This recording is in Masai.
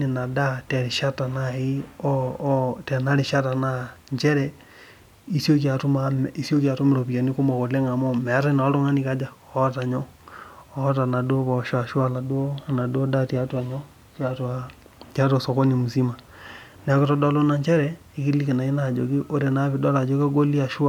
inadaa tenarishata na nchere isieki atum iropiyiani kumok oleng amu meetae naa oltungani oota nyoo oota naduo poosho ashu enaduo daa neaku ekintadolu ajo ore peaku